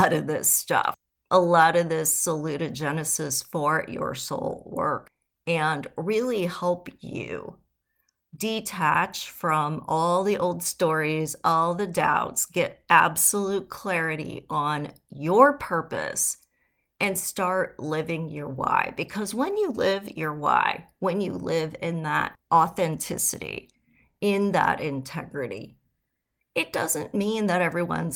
of this stuff, a lot of this salutogenesis for your soul work and really help you detach from all the old stories, all the doubts, get absolute clarity on your purpose and start living your why. Because when you live your why, when you live in that authenticity, in that integrity, it doesn't mean that everyone's